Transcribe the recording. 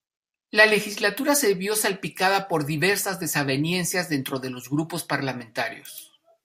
La legislatura se vio salpicada por diversas desavenencias dentro de los grupos parlamentarios.